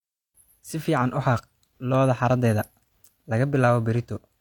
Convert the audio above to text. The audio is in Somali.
Si fiican u xaaq lo'da xaradeda laga bilaabo berrito.